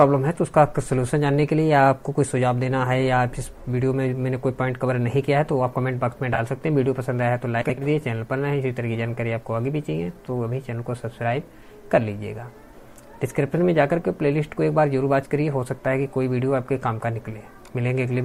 problem है तो उसका सोल्यूशन जानने के लिए या आपको कोई सुझाव देना है या इस वीडियो में मैंने कोई पॉइंट कवर नहीं किया है तो आप कमेंट बॉक्स में डाल सकते हैं वीडियो पसंद आया है तो लाइक कर दीजिए चैनल पर ना है इसी तरह की जानकारी आपको आगे भी चाहिए तो अभी चैनल को सब्सक्राइब कर लीजिएगा डिस्क्रिप्शन में जाकर के प्लेलिस्ट को एक बार जरूर बात करिए हो सकता है कि कोई वीडियो आपके काम का निकले मिलेंगे अगले